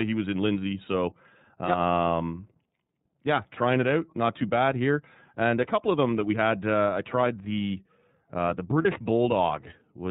He was in Lindsay, so um, yep. yeah, trying it out, not too bad here. And a couple of them that we had, uh, I tried the uh, the British Bulldog